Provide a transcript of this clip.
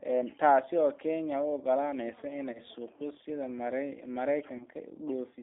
taas oo Kenya u oggolaaneysa inay suuqyo sida Mareykanka u dhoofiso